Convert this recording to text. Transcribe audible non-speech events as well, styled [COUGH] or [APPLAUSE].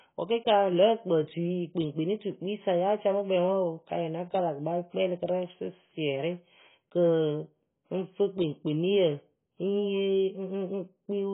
wǝ ke ka lǝ̌ ǝkpǝtui kpeŋkpenitukisa ya camɨkpɛ wǝǝ kanyɩŋ naka kɨkpakpɛlɩkɨrɛŋ sɩsɩɛrɩ kɨ,ŋ́ fɨ kpeŋkpeniyǝ ŋ́ yee [HESITATION] ŋ ŋ ŋ